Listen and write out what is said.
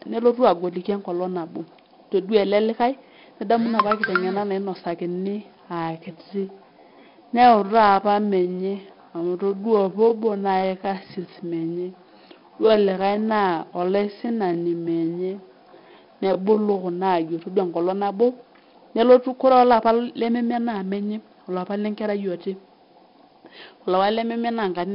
agoliki enkolong nabo, itodua ale likae nedamu napa nkitengena nainosakini aaa kiti, neyau taata menye amu itodua apa obo na ekarsis menye, itodua likae naa olaisinani menye nebulu kuna ayok, itodua enkolong nabo nelotu kore apa lememenaaa menye, ilo apa le nkerai oti, ilo likae lememenaa nkatini